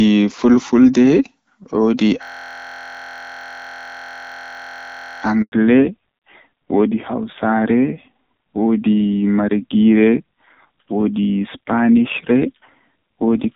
fulfulde, woodi angle, woodi Hausaare, woodi margiire woodi spanishre, woodi koolere, woodi faranse,